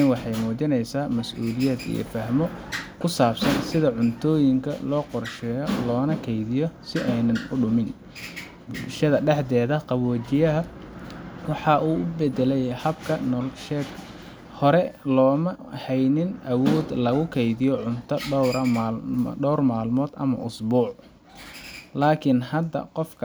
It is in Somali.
waxee mujiineysaa mas uliyaad iyo faham ku sabsan sitha cuntoyinka lo qorsheyo lona keydiyo si ee udumin, bulshaada daxdedha qawojiyaha waxaa u badale habka nolsheed hore loma haynin awood lagu keydiyo cunta dor malmood ama isbuc lakin hada qof